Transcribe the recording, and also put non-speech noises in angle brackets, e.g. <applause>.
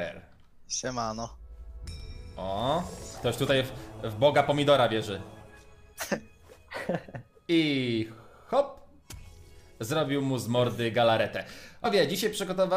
Siemano. O, ktoś tutaj w, w boga pomidora wierzy. <laughs> I hop. Zrobił mu z mordy galaretę. panowie, dzisiaj przygotowałem